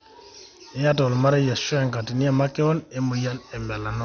iyata olmarei ashu enkatini emakewon emoyian e melanoma.